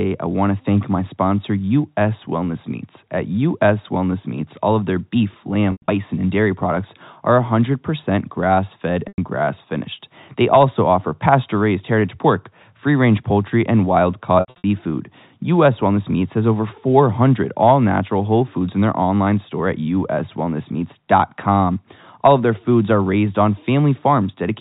I want to thank my sponsor, US Wellness Meats. At US Wellness Meats, all of their beef, lamb, bison, and dairy products are 100% grass fed and grass finished. They also offer pasture raised heritage pork, free range poultry, and wild caught seafood. US Wellness Meats has over 400 all natural whole foods in their online store at uswellnessmeats.com. All of their foods are raised on family farms dedicated